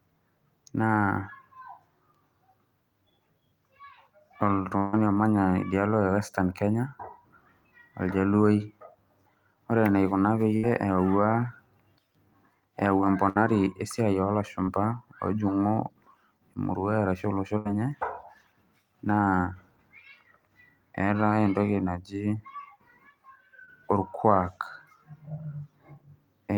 naa oljaluoi oltungani omanya idialo e Western Kenya. Ore enaikuna peyie eyaua emponari oolashumpa oojungu olosho lenye naa eetai entoki naji orkuak.